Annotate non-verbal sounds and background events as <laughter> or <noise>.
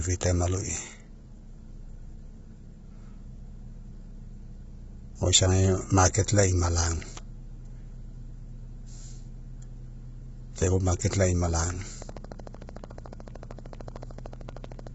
<unintelligible> aloiai, o isagai aga, <unintelligible> laima lagu. <unintelligible> laima lagu,